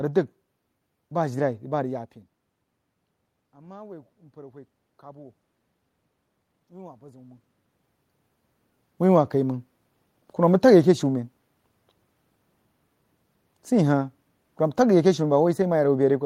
rig dəg bah ajilai bah rig yah pen ama, a whoi npər a whoi kabb uhh whi bəziu mang wuin ueh ka mang karuman rig tag yi a keh shumen sei hah kuruman tag dri yi a keh shumen bawai sai amah ya rig boh